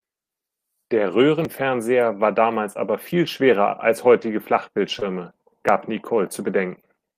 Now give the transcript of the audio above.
"Der Röhrenfernseher war damals aber viel schwerer als heutige Flachbildschirme", gab Nicole zu bedenken.